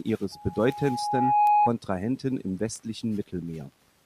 ihres bedeutendsten Kontrahenten im westlichen Mittelmeer.